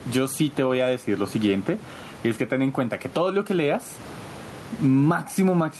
yo sí te voy a decir lo siguiente, y es que ten en cuenta que todo lo que leas, máximo, máximo,